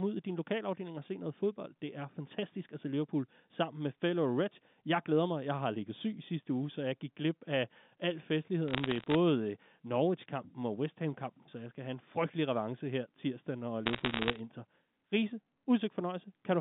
ud i din lokalafdeling og se noget fodbold. Det er fantastisk at se Liverpool sammen med fellow Red. Jeg glæder mig, jeg har ligget syg sidste uge, så jeg gik glip af al festligheden ved både øh, Norwich-kampen og West Ham-kampen, så jeg skal have en frygtelig revanche her tirsdag, når Liverpool møder Inter. Riese, udsigt fornøjelse. Kan du